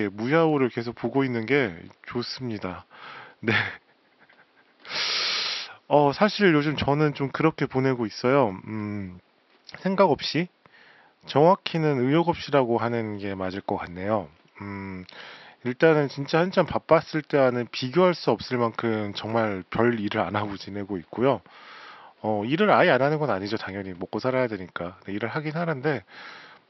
무야호를 계속 보고 있는 게 좋습니다. 네. 어, 사실 요즘 저는 좀 그렇게 보내고 있어요. 음, 생각 없이? 정확히는 의욕 없이라고 하는 게 맞을 것 같네요. 음, 일단은 진짜 한참 바빴을 때와는 비교할 수 없을 만큼 정말 별 일을 안 하고 지내고 있고요. 어, 일을 아예 안 하는 건 아니죠. 당연히 먹고 살아야 되니까. 일을 하긴 하는데,